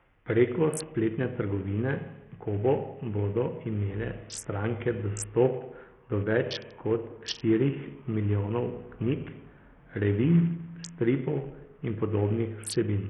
Preko spletne trgovine Kobo bodo imele stranke dostop do več kot štirih milijonov knjig, revij, stripov in podobnih vsebin.